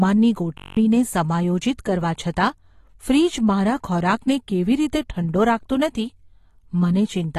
ગોઠવણીને સમાયોજિત કરવા છતાં ફ્રિજ મારા ખોરાકને કેવી રીતે ઠંડો રાખતું નથી મને ચિંતા